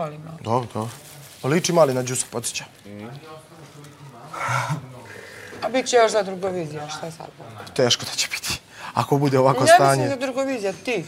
kolima. Dobro, dobro. Pa liči mali na Đusa, podsjeća. A bit će još za drugovizija, šta sad? Teško da će biti. Ako bude ovako stanje... Ne mislim za drugovizija, ti.